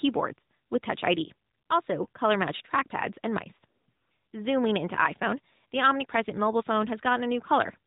keyboards with Touch ID, also color matched trackpads and mice. Zooming into iPhone, the omnipresent mobile phone has gotten a new color,